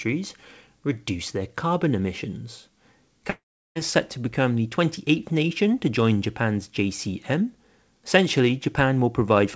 countries reduce their carbon emissions. is set to become the 28th nation to join Japan's JCM. Essentially, Japan will provide